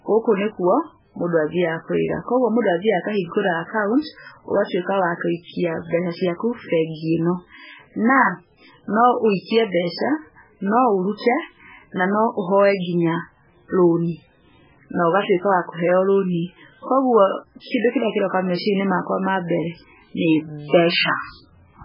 gũkũ nĩkuo mũndũ athiaga kũiga. Koguo mũndũ athiaga akahingũra account ũgatuĩka wa gũikia mbeca ciaku bengi ĩno. Na no wũikie mbeca no ũrute na no ũhoe nginya rũni na ũgatuĩka wa kũheo rũni. Koguo kĩndũ kĩrĩa kĩroka meciria-inĩ makwa ma mbere nĩ mbeca.